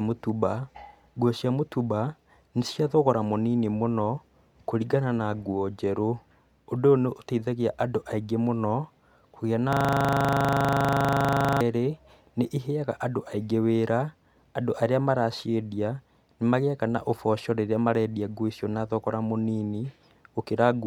mũtũmba. Ngũo cĩa mũtũmba nĩ cĩa thogora mũnĩni mũno kũringana na ngũo njerũ. Ũndũ ũyũ nĩ ũteĩthagia andũ aĩngĩ mũno kũgia na keri nĩ ĩheaga andũ aĩngĩ wĩra. Andũ arĩa maracĩendia magĩe na ũboco rĩria marendia ngũo ĩcĩo na thogora mũnĩni, gũkira